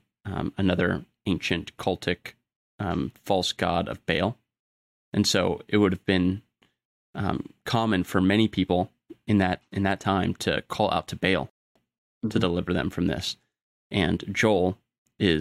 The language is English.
um, another ancient cultic um, false god of Baal. And so it would have been um, common for many people in that in that time to call out to Baal mm-hmm. to deliver them from this. And Joel is